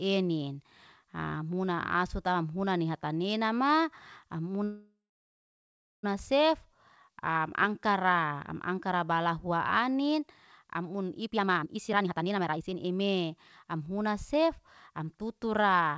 enin, ham huna asotam huna ni hataninama amuna sef am angkara. Am angkara balahua anin am un ipia man. Isirani hatanena marai sen eme. Am huna sef, am tutura.